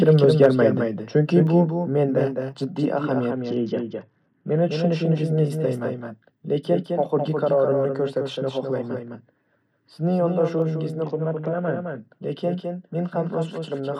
fikrim o'zgarmaydi, chunki bu menda jiddiy ahamiyatga ega. Meni tushunishingizni istayman, lekin oxirgi qarorimni ko'rsatishni xohlayman. Sizning yondoshuvingizni hurmat qilaman, lekin men ham o'z fikrimni